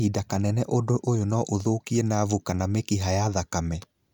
kahinda kanene ũndũ ũyũ no ũthũkie navu kana mĩkiha ya thakame